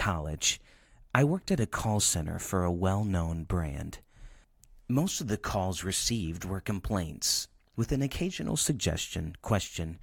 college, I worked at a call center for a well known brand. Most of the calls received were complaints, with an occasional suggestion, question,